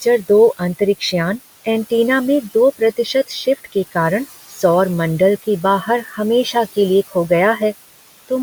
दो अंतरिक्ष यान एंटीना में दो प्रतिशत शिफ्ट के कारण सौर मंडल के बाहर हमेशा के लिए खो गया है तो